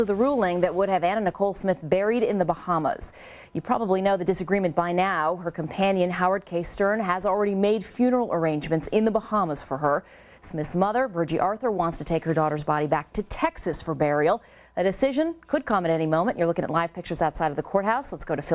to the ruling that would have Anna Nicole Smith buried in the Bahamas. You probably know the disagreement by now. Her companion, Howard K. Stern, has already made funeral arrangements in the Bahamas for her. Smith's mother, Virgie Arthur, wants to take her daughter's body back to Texas for burial. A decision could come at any moment. You're looking at live pictures outside of the courthouse. Let's go to Phil